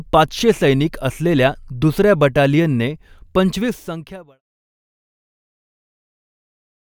पाचशे सैनिक असलेल्या दुसर्या बटालियनने पंचवीस संख्याबळाच्या पेशव्यांना सहज नमवले